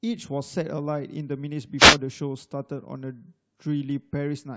each was set alight in the minutes before the show started on a drily Paris night